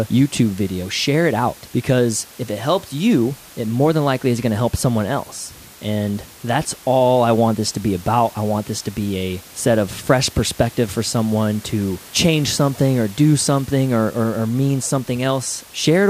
YouTube video, share it out because if it helped you, it more than likely is going to help someone else. And that's all I want this to be about. I want this to be a set of fresh perspective for someone to change something or do something or, or, or mean something else. Share it